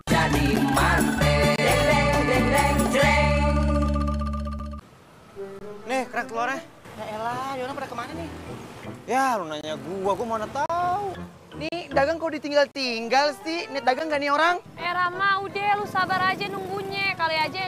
Jadi Nih, kerak telurnya. Ya elah, Yona pada kemana nih? Ya, lu nanya gua, gua mana tahu. Nih, dagang kok ditinggal-tinggal sih? Nih, dagang gak nih orang? Eh, Rama, udah lu sabar aja nunggu kali aja